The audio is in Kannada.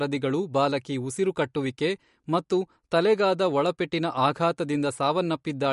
ವರದಿಗಳು ಬಾಲಕಿ ಉಸಿರುಕಟ್ಟುವಿಕೆ ಮತ್ತು ತಲೆಗಾದ ಒಳಪೆಟ್ಟಿನ ಆಘಾತದಿಂದ ಸಾವನ್ನಪ್ಪಿದ್ದಾಳೆ